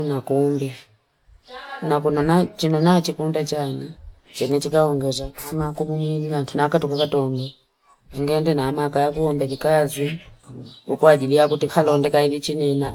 nakoombe nakunonaa chinonachikunda chanwe bete chikaongeza hama nkunuminia tunakatumeka tonge, ngaende namakamombenikazi ni kwa ajili ya kote kalonde kaeni chini ya